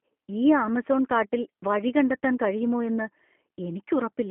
ഈ ആമസോൺ കാട്ടില്‍ വഴി കണ്ടെത്താൻ കഴിയുമോ എന്ന് എനിക്ക് ഉറപ്പില്ല.